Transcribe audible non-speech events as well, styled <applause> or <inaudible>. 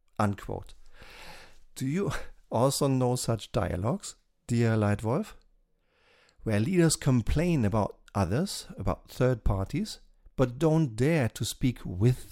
Unquote. Do you <laughs> also know such dialogues, dear LEITWOLF? Where leaders complain about others, about third parties, but don't dare to speak with